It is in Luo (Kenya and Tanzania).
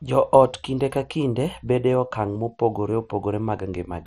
Jo ot kinde ka kinde bedo e okang’ mopogore opogore mag ngimagi,